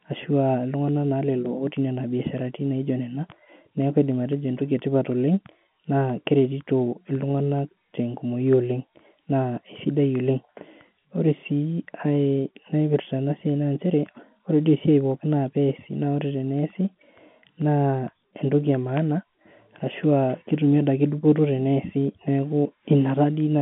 ashu aa iltunganak ootii imbiasharani naijo nena niaku adim atejo entoki etipat oleng naa keretito iltunganak tenkumoi oleng naa isidai oleng ore sii ai naipirta ena siai naa njere ore doi esiai pooki na pee easi naa entoki emaana aashu aa ketumi adake dupoto teneesi niaku ina taanaji